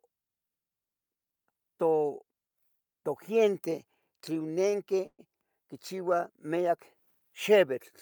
to, togiente tli onenqueh quichiba miac xibitl